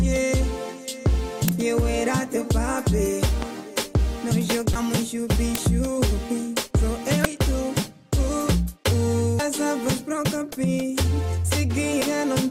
e eu era teu papi Nós jogamos o bicho Sou eu e tu uh, uh. Passavas pro capim Segui já não